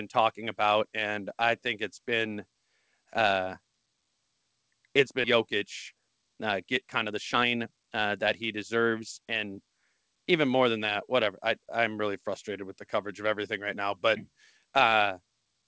been talking about, and I think it's been, uh, it's been Jokic uh, get kind of the shine uh, that he deserves, and even more than that, whatever. I I'm really frustrated with the coverage of everything right now, but mm. uh,